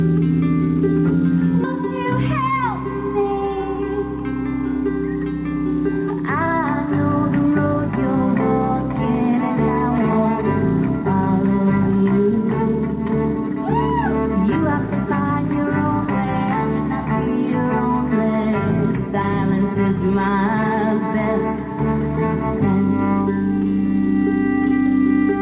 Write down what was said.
is mine.